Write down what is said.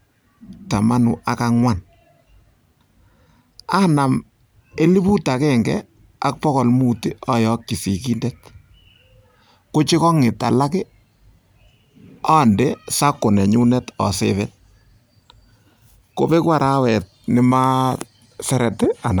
tamanu ak ang'wan, anam eliput agenge ak bogol mut ayoki sigindet kochekong'et alak onde SACCO nenyune aseven, ko begu arawet ne maseret